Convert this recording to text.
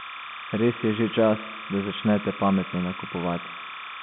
Res je že čas, da začnete pametno nakupovati.